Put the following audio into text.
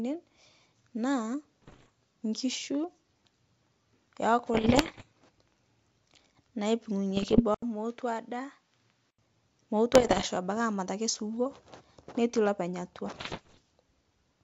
ainen naa nkishu'ekule naapung'unyeki boo mooti adaa mootu aitashoo abaki ake aamat suwo, netii lopeny atwa.